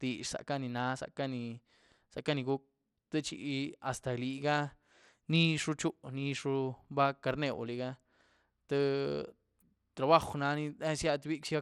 dizh zaca ni nan, zaca ni, zaca ni guc' techi hasta liga nizhru xuúh, nizhru, bá carneuw liga tïé trubajuh nani este zia tïébicw' zi